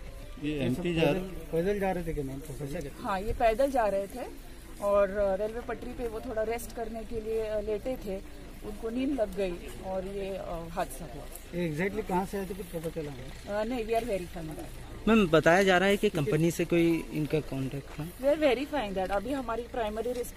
ये एमपी जा पैदल जा रहे थे कि मैम तो हाँ ये पैदल जा रहे थे और रेलवे पटरी पे वो थोड़ा रेस्ट करने के लिए लेटे थे उनको नींद लग गई और ये हादसा हुआ एग्जैक्टली कहाँ से आए थे कुछ पता चला नहीं we are very family ma'am बताया जा रहा है कि कंपनी से कोई इनका कॉन्टेक्ट था वे आर वेरीफाइंग दैट अभी हमारी प्राइमरी